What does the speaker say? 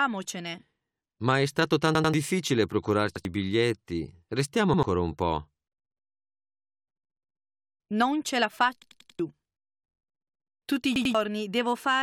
Andiamocene. Ma è stato tanto difficile procurarci i biglietti. Restiamo ancora un po'. Non ce la faccio più. Tutti i giorni devo fare